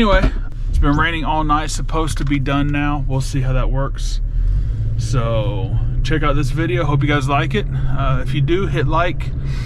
anyway, it's been raining all night, supposed to be done now. We'll see how that works. So check out this video. Hope you guys like it. Uh, if you do, hit like